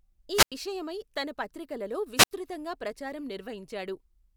విషయమై తన పత్రికలలో విస్తృతంగా ప్రచారం నిర్వహించాడు.